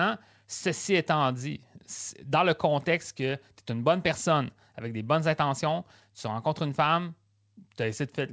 Ceci étant dit, dans le contexte que tu es une bonne personne avec des bonnes intentions, tu rencontres une femme, tu as essayé de faire,